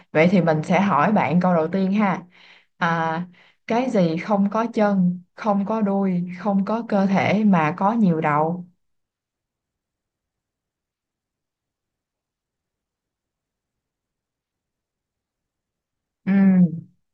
vậy thì mình sẽ hỏi bạn câu đầu tiên ha. À, cái gì không có chân, không có đuôi, không có cơ thể mà có nhiều đầu? Ừm,